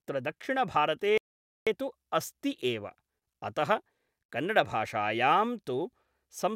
अत्र दक्षिणभारते तु अस्ति एव, अतः कन्नडभाषायां तु